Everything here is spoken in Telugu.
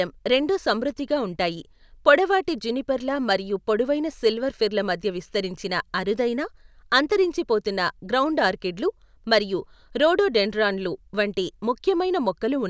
రెండూ సమృద్ధిగా ఉంటాయి, పొడవాటి జునిపెర్ల మరియు పొడవైన సిల్వర్ ఫిర్ల మధ్య విస్తరించిన అరుదైన, అంతరించిపోతున్న గ్రౌండ్ ఆర్కిడ్లు మరియు రోడోడెండ్రాన్లు వంటి ముఖ్యమైన మొక్కలు